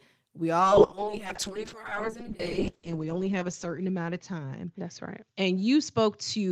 we all only have 24 hours in a day and we only have a certain amount of time. That's right. And you spoke